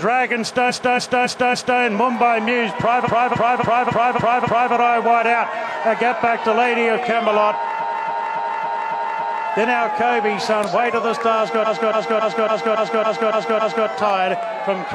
Dragonstone, Mumbai Muse, Private Eye wide out. A gap back to Lady of Camelot. Then our Kobe son, Way to the Stars got tired from